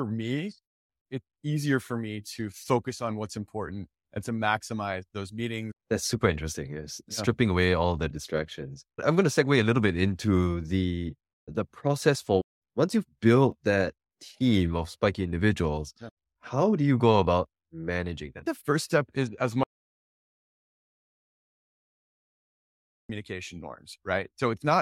me, it's easier for me to focus on what's important and to maximize those meetings. That's super interesting. Yes. Yeah. Stripping away all the distractions. I'm going to segue a little bit into the the process for once you've built that team of spiky individuals, yeah. how do you go about managing them? The first step is as much communication norms, right? So it's not